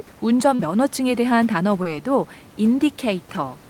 운전 면허증에 대한 단어 외에도 인디케이터,